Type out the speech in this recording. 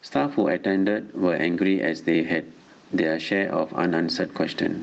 staff who attended were angry as they had their share of unanswered questions